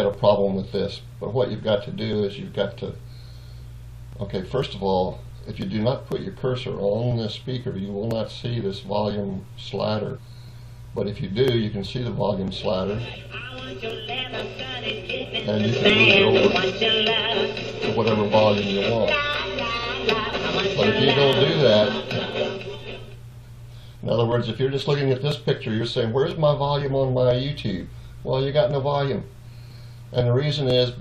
a problem with this. But what you've got to do is you've got to Okay, first of all, if you do not put your cursor on the speaker, you will not see this volume slider. But if you do, you can see the volume slider. And you can move it over to whatever volume you want. But if you don't do that, in other words, if you're just looking at this picture, you're saying, where's my volume on my YouTube? Well, you got no volume. And the reason is